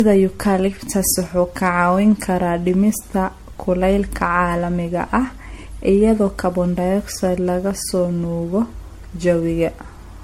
sida Eucalyptus wuxuu kaa caawin karaa dhimista kulaylka caalamiga ah iyadoo CO2 laga soo nuugo jawiga.